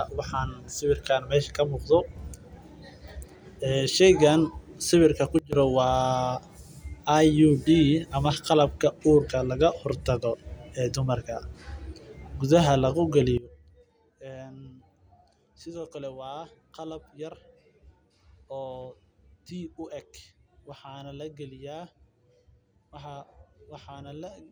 karaa sawiirkaan meesha ka muqda waa qabta dumarka uurka looga hor tago waa qalab yar waxaana